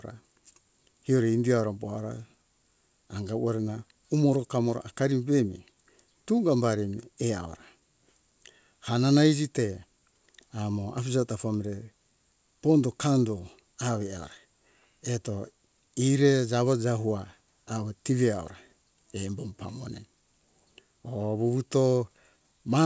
haura keure ini aro bora anga horona umoro kamora hakari be be mi tunga barimi err awora hanana iji te amo afije tapore pondo kando avihora eto ire jawo jawo hora awo tiri awora embo pamone o vuvuto maha